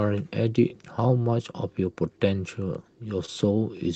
an addict how much of your potential your soul is